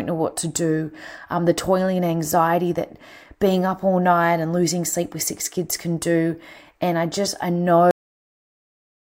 know what to do. Um, the toiling and anxiety that being up all night and losing sleep with six kids can do. And I just, I know.